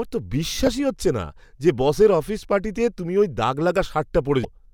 তো বিশ্বাসই হচ্ছে না যে বসের অফিস পার্টিতে তুমি ওই দাগ লাগা শার্টটা পরে